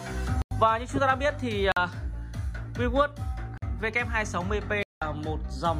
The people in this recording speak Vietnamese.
và như chúng ta đã biết thì uh, Wewood WM260P là một dòng